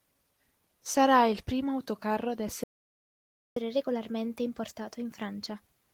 Sarà il primo autocarro ad essere regolarmente importato in Francia.